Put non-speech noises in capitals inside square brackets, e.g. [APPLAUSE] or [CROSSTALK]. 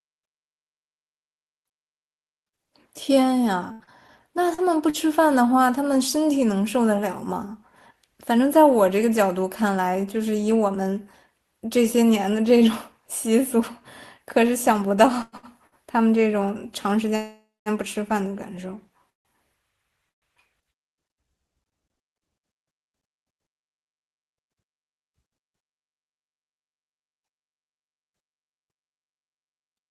天呀，那他们不吃饭的话，他们身体能受得了吗？反正在我这个角度看来，就是以我们这些年的这种 [LAUGHS] 习俗，可是想不到他们这种长时间不吃饭的感受。